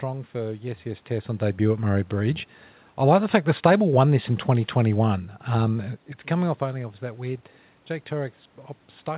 strong for Yes Yes Tess on debut at Murray Bridge. I like the fact the stable won this in 2021. Um, it's coming off only off that weird. Jake Turek's stuck